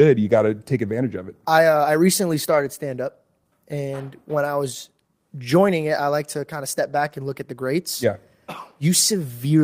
good, you got to take advantage of it. I uh, I recently started stand up, and when I was joining it, I like to kind of step back and look at the greats. Yeah, you severely